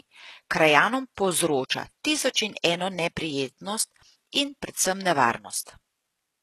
krajanom povzroča tisoč in eno neprijetnost in predvsem nevarnost.